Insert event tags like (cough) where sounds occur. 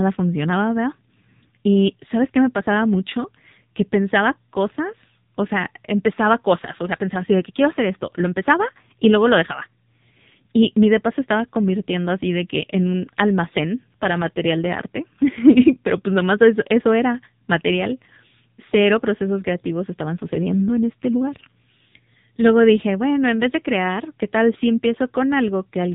nada funcionaba, ¿verdad? Y sabes qué me pasaba mucho? Que pensaba cosas, o sea, empezaba cosas, o sea, pensaba así de que quiero hacer esto, lo empezaba y luego lo dejaba. Y mi depa estaba convirtiendo así de que en un almacén para material de arte, (laughs) pero pues nomás eso, eso era material Cero procesos creativos estaban sucediendo en este lugar. Luego dije, bueno, en vez de crear, ¿qué tal si empiezo con algo que